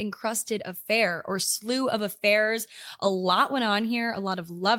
encrusted affair or slew of affairs. A lot went on here, a lot of